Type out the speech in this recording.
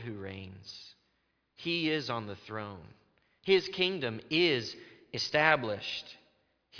who reigns, He is on the throne, His kingdom is established.